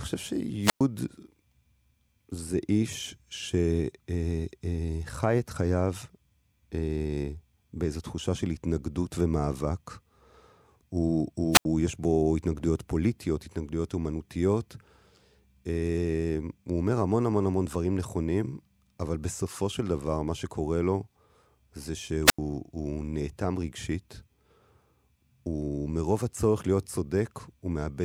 חושב שיוד... זה איש שחי אה, אה, את חייו אה, באיזו תחושה של התנגדות ומאבק. הוא, הוא, יש בו התנגדויות פוליטיות, התנגדויות אומנותיות. הוא אומר המון המון המון דברים נכונים, אבל בסופו של דבר, מה שקורה לו זה שהוא נאטם רגשית. הוא, מרוב הצורך להיות צודק, הוא מאבד